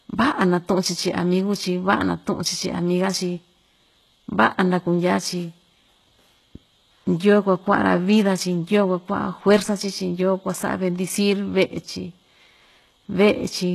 vaꞌa natuꞌun chi chiꞌin amigu‑chi vaꞌa natuꞌun‑chi chi amiga‑chi vaꞌa na kundyaa‑chi, ndyoo kuakuaꞌa‑ra vida chi, ndyoo kua‑kuaꞌa fuerza chii‑chi, ndyoo kua‑saꞌa bendecir veꞌe‑chi veꞌe‑chi